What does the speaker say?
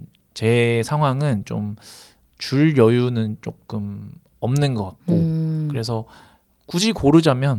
제 상황은 좀 줄 여유는 조금 없는 것 같고 음. 그래서 굳이 고르자면